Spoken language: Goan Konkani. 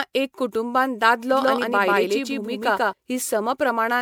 एक कुटुंबान दादलो आनी बायलेची भुमिका ही समप्रमाणान